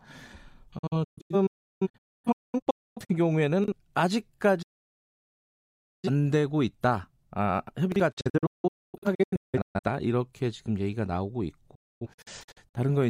어, 지금 선거법 같은 경우에는 아직까지 안 되고 있다. 아, 협의가 제대로 완벽하게는 되지 않았다. 이렇게 지금 얘기가 나오고 있고 다른 거